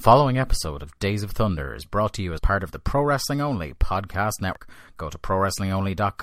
following episode of Days of Thunder is brought to you as part of the Pro Wrestling Only Podcast Network. Go to ProWrestlingOnly.com